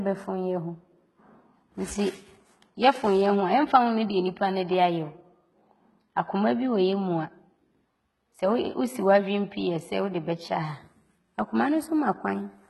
yɛbɛfom yɛ ho nti yɛfom yɛ ho a, ɔmfa ho ne deɛ nnipa no de ayɛ wo. Akoma bi wɔ yɛ mu a, sɛ wosi w’adwene pi yɛ sɛ wode bɛkyɛ a, akoma ne so ma kwan